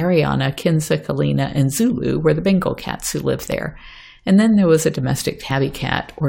Ariana, Kinza, Kalina, and Zulu were the Bengal cats who lived there. And then there was a domestic tabby cat or